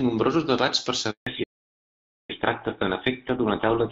nombrosos debats per saber si es tracta en efecte d'una taula trigonomètrica.